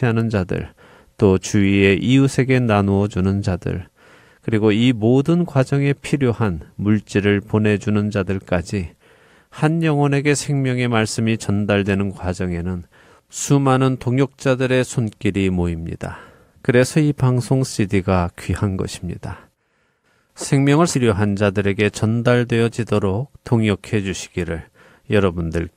자들, 또 주위의 이웃에게 나누어 주는 자들, 그리고 이 모든 과정에 필요한 물질을 보내주는 자들까지 한 영혼에게 생명의 말씀이 전달되는 과정에는 수많은 동역자들의 손길이 모입니다. 그래서 이 방송 CD가 귀한 것입니다. 생명을 필요한 자들에게 전달되어지도록 동역해 주시기를 여러분들께